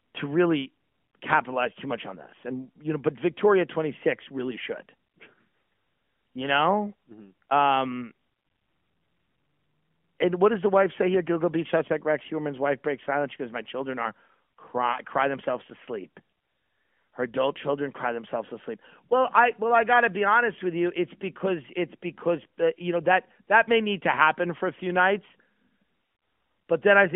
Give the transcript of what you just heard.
to really capitalize too much on this. And, you know, but Victoria, 26, really should. You know? Mm-hmm. Um, and what does the wife say here? Gilgo Beach suspect Rex Heuermann's wife breaks silence. She goes, "My children are cry cry themselves to sleep. Her adult children cry themselves to sleep." Well, I well I got to be honest with you. It's because it's because uh, you know that that may need to happen for a few nights. But then I